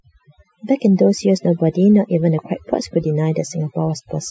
back in those years nobody not even the crackpots could deny that Singapore was